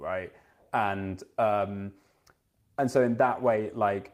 right? And um, and so in that way, like